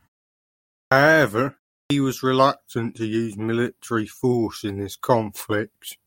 However, he was reluctant to use military force in this conflict.